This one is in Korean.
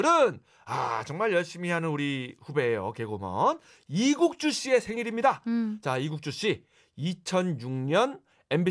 오늘은 아 정말 열심히 하는 우리 후배예요 개그먼 이국주 씨의 생일입니다. 음. 자 이국주 씨 2006년 MBC